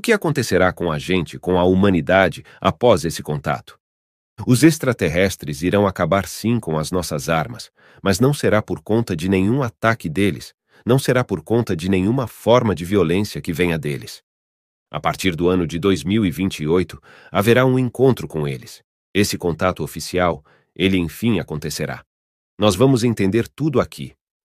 que acontecerá com a gente, com a humanidade, após esse contato? Os extraterrestres irão acabar sim com as nossas armas, mas não será por conta de nenhum ataque deles, não será por conta de nenhuma forma de violência que venha deles. A partir do ano de 2028, haverá um encontro com eles. Esse contato oficial, ele enfim acontecerá. Nós vamos entender tudo aqui,